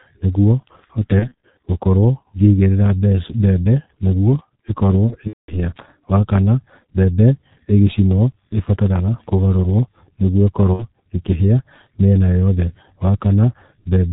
nĩguo hote gũkorwo ngĩigĩrĩra mbembe, nĩguo ĩkorwo ĩkĩhĩa. Wa kana, mbembe ĩgĩcinwo, ĩbataraga kũgarũrwo nĩguo ĩkorwo ĩkĩhĩa mĩena yothe. Wa kana, mbembe,